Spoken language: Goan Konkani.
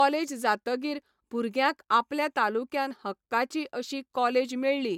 काॅलेज जातगीर भुरग्यांक आपल्या तालुक्यान हक्काची अशी काॅलेज मेळ्ळी